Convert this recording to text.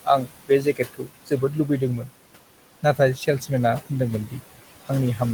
आं बे जेकेटखौ जोबोद लुबैदोंमोन, नाथाय सेल्समेनआ होनदोंमोन दि आंनि